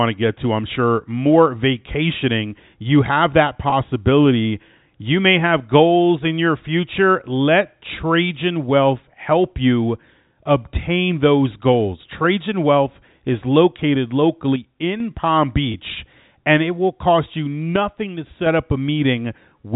to get to, I'm sure, more vacationing. You have that possibility. You may have goals in your future. Let Trajan Wealth help you obtain those goals. Trajan Wealth is located locally in Palm Beach, and it will cost you nothing to set up a meeting